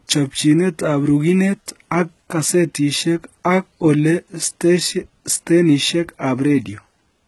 chopchinet ab rigunet ak kasetishek ak ole stenishek ab redio